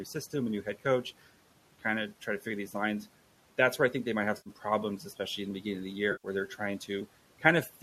system, a new head coach, kind of try to figure these lines. That's where I think they might have problems, especially in the beginning of the year, where they're trying to kind of